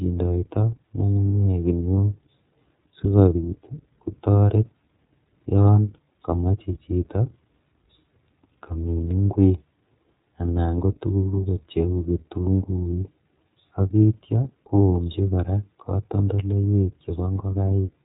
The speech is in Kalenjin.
olekiyumsoitoi ngungunyek kiniuok sikobit kotoret yon komoche chito komin inkwek anan kotuguk cheu kitunguik , ak itio koumji kotondoleiwek chebo ingokaik